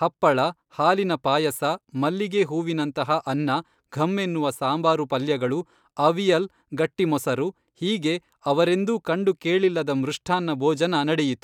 ಹಪ್ಪಳ ಹಾಲಿನ ಪಾಯಸ ಮಲ್ಲಿಗೆ ಹೂವಿನಂತಹ ಅನ್ನ, ಘಮ್ಮೆನ್ನುವ ಸಾಂಬಾರು ಪಲ್ಯಗಳು, ಅವಿಯಲ್, ಗಟ್ಟಿಮೊಸರು, ಹೀಗೆ ಅವರೆಂದೂ ಕಂಡು ಕೇಳಿಲ್ಲದ ಮೃಷ್ಟಾನ್ನ ಭೋಜನ ನಡೆಯಿತು